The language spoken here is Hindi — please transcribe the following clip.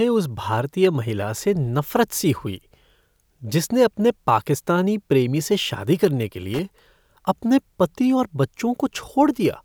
उस भारतीय महिला से नफ़रत सी हुई जिसने अपने पाकिस्तानी प्रेमी से शादी करने के लिए अपने पति और बच्चों को छोड़ दिया।